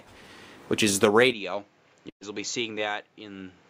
which is the radio. You guys will be seeing that in the